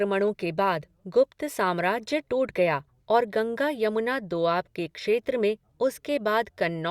आक्रमणों के बाद गुप्त साम्राज्य टूट गया और गंगा यमुना दोआब के क्षेत्र में उसके बाद कन्नौज